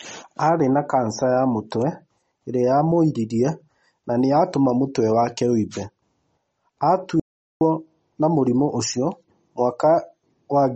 Aarĩ na cancer ya mũtwe ĩrĩa yamũririe na nĩyatũma mũtwe wake ũibe. Aatuĩrĩirwo na mũrimũ ũcio mwaka wa